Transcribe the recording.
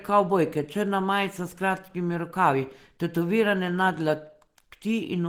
kavbojke, črna majica s kratkimi rokavi, tetovirane nadlakti in